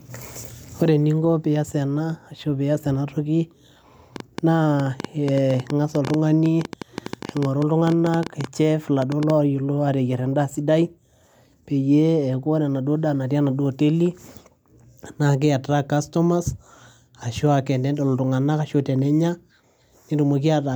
ore eninko piyas ena ashu piyas enatoki naa ee ing'as oltung'ani aing'oru iltung'anak chef laduo loyiolo ateyierr endaa sidai peyie eeku ore enaduo daa natii enaduo oteli naa kei attract customers ashua kenedol iltung'anak ashua tenenya netumoki ataa